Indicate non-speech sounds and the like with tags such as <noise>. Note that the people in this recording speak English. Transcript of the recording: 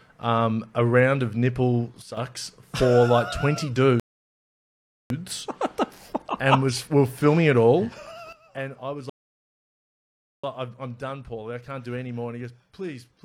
um, a round of nipple sucks for like 20 dudes. <laughs> and was we were filming it all. And I was like, I'm done, Paul. I can't do any more. And he goes, please,